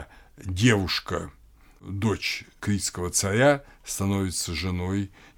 девушка, дочь критского царя, становится женой